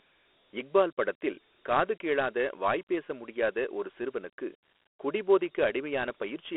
இக்பால் படத்தில் காது கேளாத, வாய் பேச முடியாத ஒரு சிறுவனுக்கு குடிபோதைக்கு அடிமையானப்